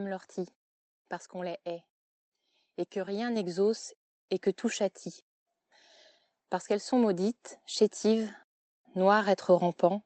l'ortie, parce qu'on les hait, et que rien n'exauce et que tout châtie. Parce qu'elles sont maudites, chétives, noires être rampants,